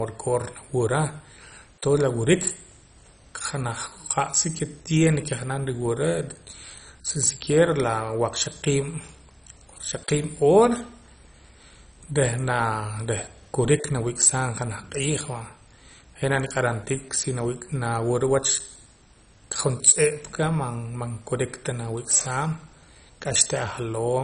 rukoor nwura tonses la wurik janaj qa'sa ke tiene ke janaj nriwura tan siquiera la waqxaqiib' waqxaqiib' hora reh naa reh kurik nawik'saam junaj q'iij va je' naniq'aram tii si nawura wach juntz'ip aka man jurik ta nawik'saam k'axa te' ajaloom